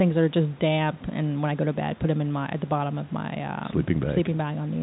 things that are just damp, and when I go to bed, put them in my at the bottom of my um, sleeping bag. Sleeping bag on the